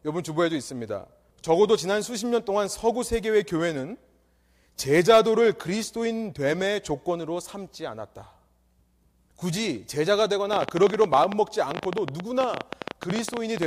이분 주보에도 있습니다. 적어도 지난 수십 년 동안 서구 세계의 교회는 제자도를 그리스도인 됨의 조건으로 삼지 않았다. 굳이 제자가 되거나 그러기로 마음먹지 않고도 누구나 그리스도인이 될